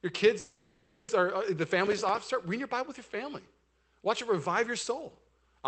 Your kids are, uh, the family's off, start reading your Bible with your family. Watch it revive your soul.